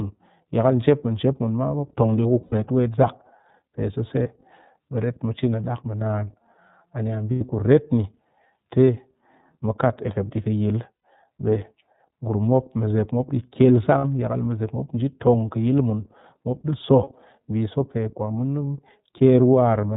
yakal njep mɨ njep mun mop ma tong di ku kuret zak pe sese ret mɨ cin a dak mɨ naan a ni kuret te mu kat ehkep di kɨ yil be ngurum mop mizep mop di kyel san yakal mizep nji tong ki yil mop di so biso pe kwa mun di mu ker war mɨ